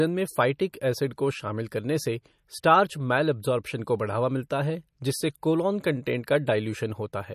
में phytic acid को शामिल करने से स्टार्च मैलऐब्सॉर्प्शन को बढ़ावा मिलता है जिससे कोलोन कंटेंट का डाइल्यूशन होता है।